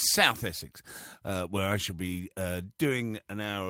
South Essex, uh, where I shall be uh, doing an hour